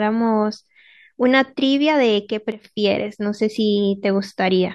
jugáramos una trivia de qué prefieres, no sé si te gustaría.